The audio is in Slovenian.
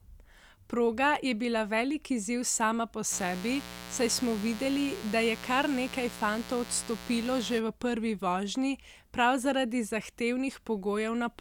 Proga je bila velik izziv sama po sebi, saj smo videli, da je kar nekaj fantov odstopilo že v prvi vožnji, prav zaradi zahtevnih pogojev na